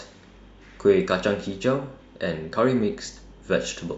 Kueh Kacang Hijau and Curry Mixed Vegetable